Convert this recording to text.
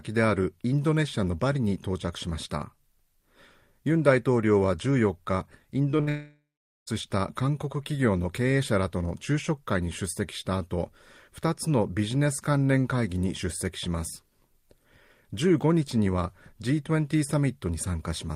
であるインドネシアのバリに到着しましたユン大統領は14日インドネ出した韓国企業の経営者らとの昼食会に出席した後2つのビジネス関連会議に出席します15日には G20 サミットに参加しま